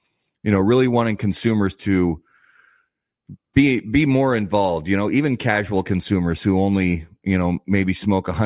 you know, really wanting consumers to be, be more involved, you know, even casual consumers who only, you know, maybe smoke a